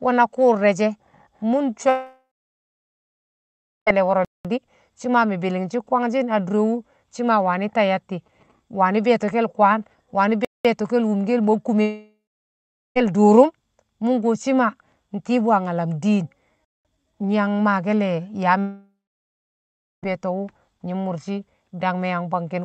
nwe̱ na kṵṵr re̱ she̱ mṵ bwaccale̱ wo̱ro̱ di̱ shima mi̱ bi̱li̱ng shi̱ kwangshi̱n a dure wṵ shima wami̱ ta yatti̱, waani̱ be̱e̱to̱ke̱l kwan, waani̱ be̱e̱to̱ke̱l wumokel ne bokkume, dṵṵrṵm mṵ nkuwo shi ma ntiibṵ a nyalam diin nyi̱ maake̱ le̱ yaa bṵyo̱to̱ mṵ nyi̱ mmurshi dangme̱ yang bwang ki̱n